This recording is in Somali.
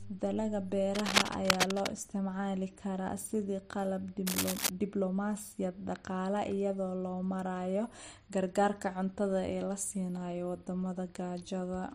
Dalagga beeraha ayaa loo isticmaali karaa sidii qalab dibloomaasiyad dhaqaale iyada oo loo marayo gargaarka cuntada ee la siinayo waddamada gaajada.